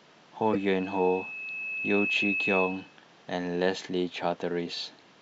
Ho Yuen Hoe Yeo Chee Kiong and Leslie Charteris